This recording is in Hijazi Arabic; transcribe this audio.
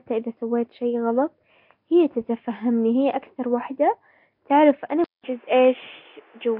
اذا سويت شيء غلط. هي تتفهمني، هي اكثر وحدة تعرف انا من جد ايش